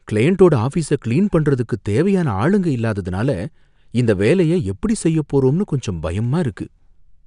கிளையன்டோட ஆபீஸை கிளீன் பண்றதுக்கு தேவையான ஆளுங்க இல்லாததனால இந்த வேலைய எப்படி செய்யப்போறோம்னு கொஞ்சம் பயமா இருக்கு.